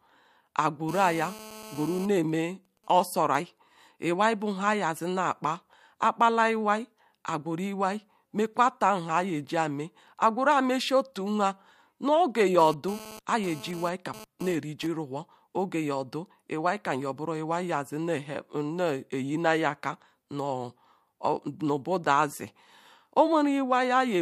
a gwuru nea osuram iwei bu nla azi ne kp akpala iwai agweru mekutata nha ayi ji mza gwerua meji ota nha oge yordu aypji iwu kam ni irji ruhuo osi yordu iwai kam zo bu lheal nepyaneii aka nu bada azi oweru iheal aye